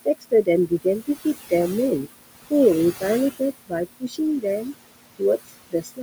Dexter then began to hit the man who retaliated by pushing them towards the